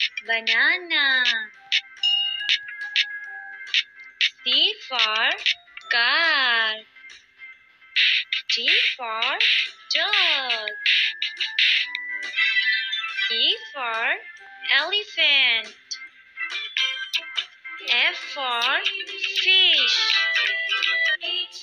banana. C for car. D for dog. E for elephant. F for fish.